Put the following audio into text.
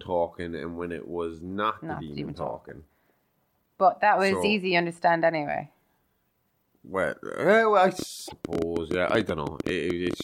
talking and when it was not, not the demon, demon talking. But that was So- easy to understand anyway. Well, uh, well, I suppose, yeah, I don't know. It, it- it's